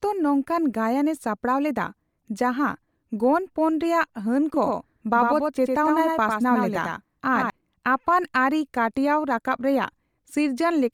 ᱱᱚᱝᱠᱟᱱ ᱜᱟᱭᱟᱱᱮ ᱥᱟᱯᱲᱟᱣ ᱞᱮᱫᱟ ᱡᱟᱦᱟᱸ ᱜᱚᱱᱯᱚᱱ ᱨᱮᱭᱟᱜ ᱦᱟᱹᱱᱠᱚ ᱵᱟᱵᱚᱛ ᱪᱮᱛᱟᱣᱱᱟᱭ ᱯᱟᱥᱱᱟᱣ ᱞᱮᱫᱟ ᱟᱨ ᱟᱯᱟᱛ ᱟᱹᱨᱤ ᱠᱟᱴᱭᱟᱣ ᱨᱟᱠᱟᱵ ᱨᱮᱭᱟᱜ ᱥᱤᱨᱤᱡᱟᱱ